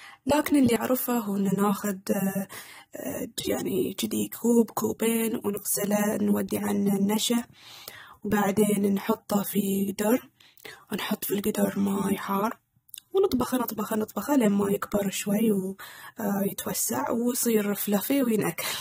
لكن اللي أعرفه هو ناخذ يعني جذي كوب، كوبين ونغسله ونودي عنه النشا وبعدين نحطه في قدر ونحط في القدر ماي حار ونطبخه نطبخه نطبخه لين ما يكبر شوي ويتوسع ويصير فلفي وينأكل.